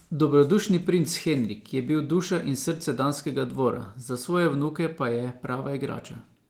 Dobrodušni princ Henrik je bil duša in srce danskega dvora, za svoje vnuke pa je prava igrača.